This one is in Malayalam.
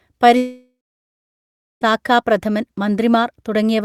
പരിശുദ്ധ സാഖാ പ്രഥമൻ മന്ത്രിമാർ തുടങ്ങിയവർ